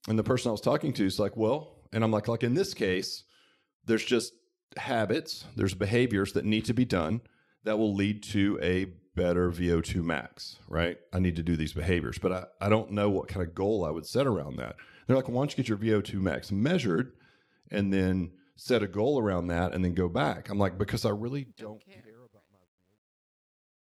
and the person I was talking to is like, well, and I'm like, like in this case, there's just habits, there's behaviors that need to be done that will lead to a better VO2 max, right? I need to do these behaviors, but I, I don't know what kind of goal I would set around that. And they're like, well, why don't you get your VO2 max measured and then set a goal around that and then go back? I'm like, because I really don't, don't care. care. about right. my VO2 max,